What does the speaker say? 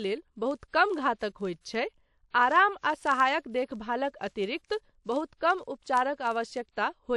लेल बहुत कम घातक होइत छै, आराम आ सहायक देखभालक अतिरिक्त बहुत कम उपचारक आवश्यकता